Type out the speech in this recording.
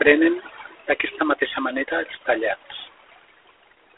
prenen d'aquesta mateixa manera els tallats.